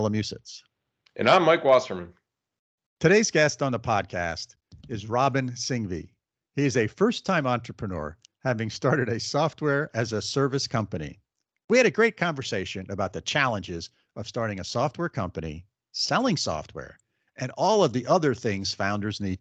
Musits. And I'm Mike Wasserman. Today's guest on the podcast is Robin Singhvi. He is a first time entrepreneur, having started a software as a service company. We had a great conversation about the challenges of starting a software company, selling software, and all of the other things founders need